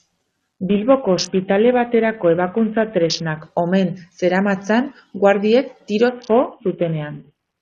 Bilboko ospitale baterako ebakuntza-tresnak omen zeramatzan, guardiek tiroz jo zutenean.